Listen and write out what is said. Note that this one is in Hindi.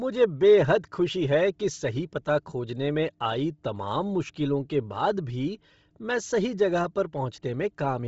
मुझे बेहद खुशी है कि सही पता खोजने में आई तमाम मुश्किलों के बाद भी, मैं सही जगह पर पहुंचने में कामयाब